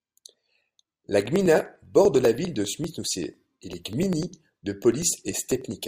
La gmina borde la ville de Świnoujście et les gminy de Police et Stepnica.